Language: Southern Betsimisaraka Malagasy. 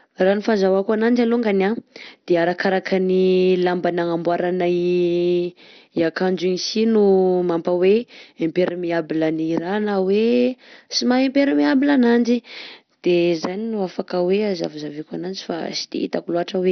Raha ny fazahoako ananjy alongany a,de arakarakan'ny lamba nagnamboarana i akanjo igny sy no mampa hoe imperméable an'le raha na hoe tsy maha imperméable ananjy de zany no afaka hoe azavizaveko ananjy fa tsy de hitako loatra hoe